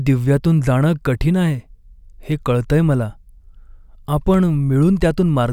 दिव्यातून जाणं कठीण आहे, हे कळतंय मला! आपण मिळून त्यातून मार्ग